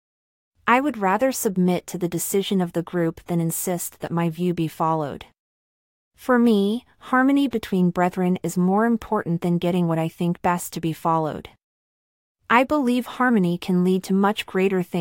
I would rather submit to the decision of the group than insist that my view be followed. For me, harmony between brethren is more important than getting what I think best to be followed. I believe harmony can lead to much greater